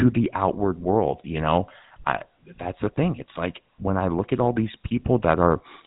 the outward world. You know, I, that's the thing. It's like when I look at all these people that are,